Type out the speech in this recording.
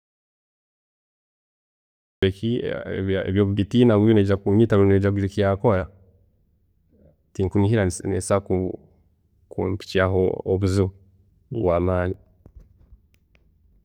ekyokugitiina nguyo neyija kunyita ngu eyina eki esobola kunkora, tinkunihira ngu yo esobola kumpikyaaho obuzibu bwa’amaani.